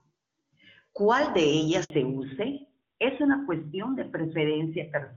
Cuál de ellas se use, es una cuestión de preferencia